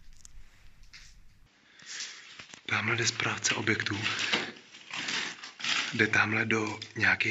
Tamhle jde zprávce objektů. Jde tamhle do nějakých